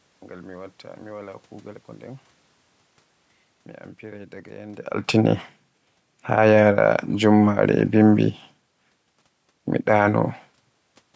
ngal mi watta, wala kugaal ko nden, MI amfiray daga ñyalde altine haa yara ñyalde jummare e bimbi mi ɗaano,